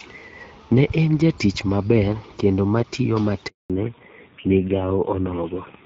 Ne en jatich maber kendo matiyo mate ne migao onogo